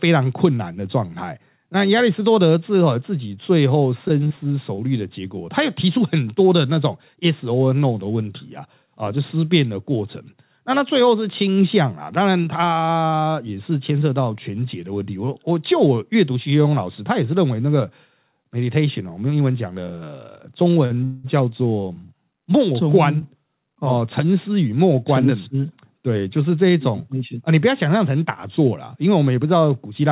非常困难的状态。那亚里士多德之后自己最后深思熟虑的结果，他又提出很多的那种 “yes or no” 的问题啊啊，就思辨的过程。那他最后是倾向啊，当然他也是牵涉到全解的问题。我我就我阅读徐勇老师，他也是认为那个 meditation 我们用英文讲的中文叫做默观。哦，沉思与默观的，对，就是这一种啊，你不要想象成打坐了，因为我们也不知道古希腊